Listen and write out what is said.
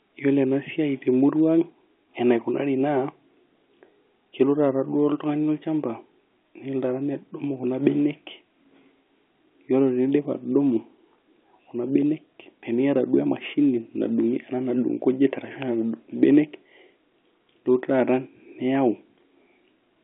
Yiolo enasiai temurua aang enaikunari na kelo nai duo oltungani olchamba nilo ake nedungu kunabenek, ore ake piidip atudungu kuna benek, teniata duo emashini nadungu nkujit arashu anadunh mbenek duo taata niyau